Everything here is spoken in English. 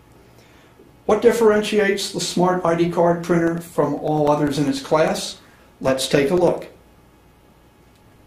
What differentiates the smart ID card printer from all others in its class? Let's take a look.